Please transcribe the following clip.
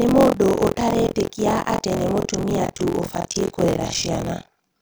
nĩ mũndũ ũtaretĩkia atĩ nĩ mũtumia tũ ũbatie kũrera ciana